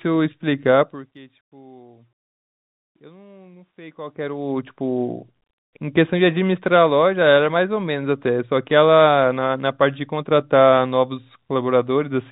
explicar porque tipo Eu não, não sei qual que era o, tipo, em questão de administrar a loja, era mais ou menos até. Só que ela, na, na parte de contratar novos colaboradores, assim,